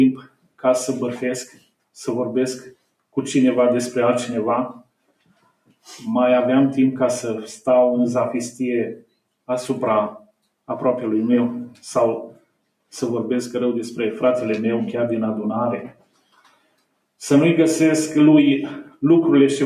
timp ca să bărfesc, să vorbesc cu cineva despre altcineva, mai aveam timp ca să stau în zafistie asupra apropiului meu sau să vorbesc rău despre fratele meu chiar din adunare. Să nu-i găsesc lui lucrurile și